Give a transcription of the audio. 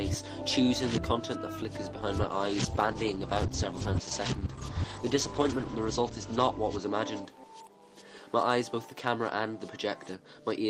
pace, choosing the content that flickers behind my eyes, bandying about several times a second. The disappointment when the result is not what was imagined. My eyes both the camera and the projector, my ears